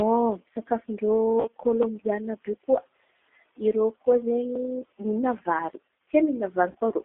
Sakafon-drô Kôlombiana àby iô koa. Irô koa izen̈y mihina vary. Tia mihina vary koa irô.